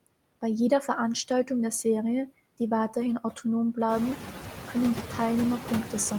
Bei jeder Veranstaltung der Serie, die weiterhin autonom bleiben, können die Teilnehmer Punkte